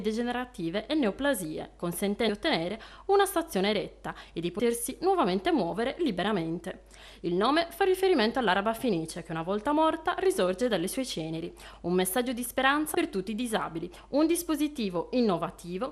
degenerative e neoplasie, consentendo ottenere una stazione eretta e di potersi nuovamente muovere liberamente. Il nome fa riferimento monumento all'araba fenice che una volta morta risorge dalle sue ceneri, un messaggio di speranza per tutti i disabili, un dispositivo innovativo